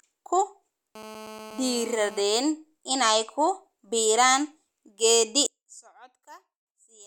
ku dhiiradeen inay ku biiraan geedi socodka